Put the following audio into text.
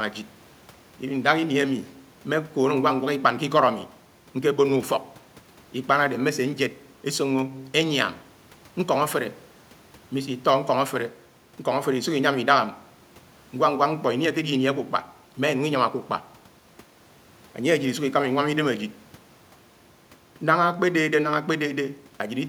ajid, idáhá ini ami mme kȯnȯ nwah-nwak ikpán ke ikọ́d ami nhebon ke úfọk. Ikpán adẽ mmese njed asiño enyiam. Nkọ̇ng aféle imi isé itọ ñkọng afele, ñhó afelé isuh iñyám idaha m awáh-ñwáh nhpọ ini ahẽdẽhe ini ákpáhpá im̃aa inung inung iñyam àkpàhpá, anye ajid isuh ikamà inwám idem ajid nañgá akpèdédé, nangá akpedédé ajid